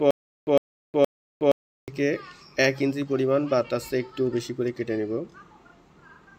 থেকে এক ইঞ্চি পরিমাণ বা তার চেয়ে একটু বেশি করে কেটে নেব